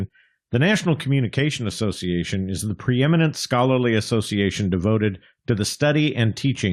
The National Communication Association is the preeminent scholarly association devoted to the study and teaching